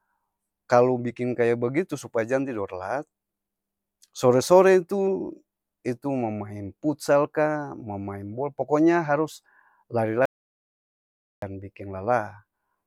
kalo biking bagitu supaya jang tidor lat, sore-sore itu itu-mo maeng putsal kaa, mo maeng bola poko nya harus lari-lari dan biking lala,